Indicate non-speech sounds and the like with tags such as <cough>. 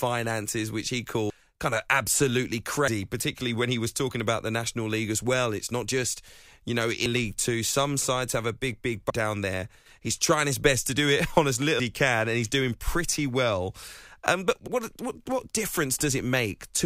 finances, which he called kind of absolutely crazy, particularly when he was talking about the National League as well. It's not just, you know, in League Two. Some sides have a big, big down there. He's trying his best to do it <laughs> on as little he can, and he's doing pretty well. Um, but what, what, what difference does it make to